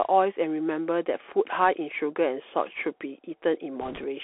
oils and remember that food high in sugar and salt should be eaten in moderation